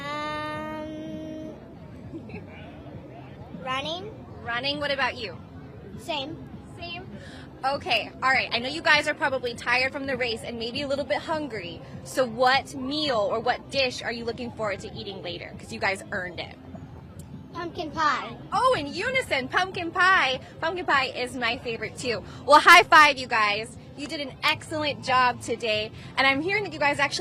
Um, running. Running. What about you? Same. Same. Okay, all right. I know you guys are probably tired from the race and maybe a little bit hungry. So, what meal or what dish are you looking forward to eating later? Because you guys earned it. Pumpkin pie. Oh, in unison, pumpkin pie. Pumpkin pie is my favorite too. Well, high five, you guys. You did an excellent job today. And I'm hearing that you guys actually